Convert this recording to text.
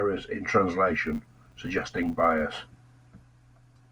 errors in translation, suggesting bias.